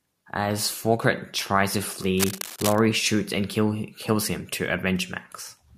As Fouchet tries to flee, Lowrey shoots and kills him to avenge Max.